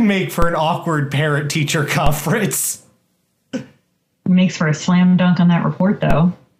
make for an awkward parent teacher conference. Makes for a slam dunk on that report, though.